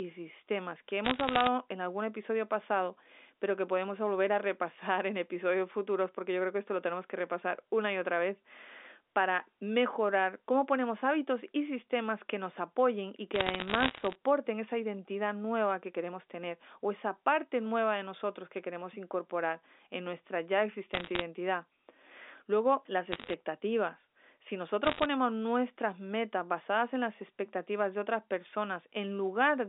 y sistemas que hemos hablado en algún episodio pasado, pero que podemos volver a repasar en episodios futuros porque yo creo que esto lo tenemos que repasar una y otra vez para mejorar cómo ponemos hábitos y sistemas que nos apoyen y que además soporten esa identidad nueva que queremos tener o esa parte nueva de nosotros que queremos incorporar en nuestra ya existente identidad. Luego, las expectativas. Si nosotros ponemos nuestras metas basadas en las expectativas de otras personas en lugar